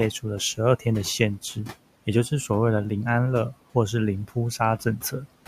废除了十二天的限制。也就是所谓的零安乐或是零扑杀政策。